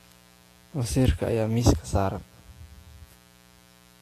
Maseerka ayaa miiska saaran.